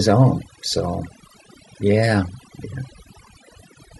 own. So yeah, yeah.